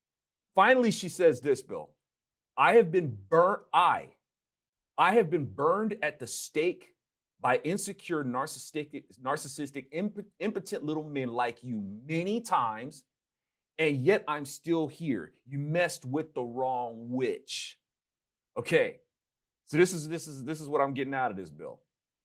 Finally, she says this, Bill. I have been burnt, I, I have been burned at the stake by insecure, narcissistic, narcissistic, imp- impotent little men like you many times, and yet I'm still here. You messed with the wrong witch. Okay. So this is this is this is what I'm getting out of this bill.